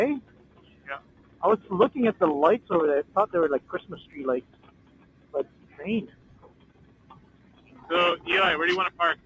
eh? Yeah. I was looking at the lights over there. I thought they were like Christmas tree lights, but train.